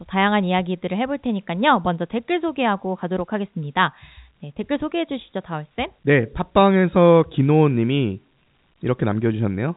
다양한 이야기들을 해볼 테니까요. 먼저 댓글 소개하고 가도록 하겠습니다. 네, 댓글 소개해 주시죠, 다월 쌤. 네, 팟빵에서 기노님이 이렇게 남겨주셨네요.